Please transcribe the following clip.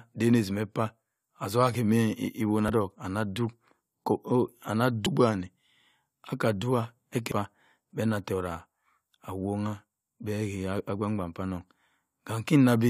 chinni-timma ekpeh atogha ake-se-ewona. and aduk okpei wanne eke paph nha tora awongh ake. ka agbang-agbang kpa anang. Kam